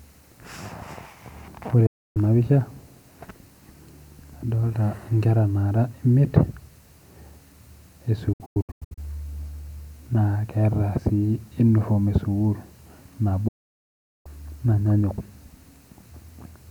Ore tenapisha adolta nkera nara imiet esukul na keeta si uniform esukul nanyanyuk